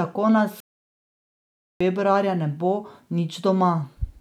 tako nas februarja ne bo nič doma.